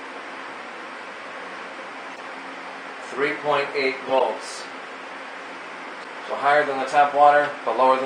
3.8 volts. So higher than the tap water, but lower than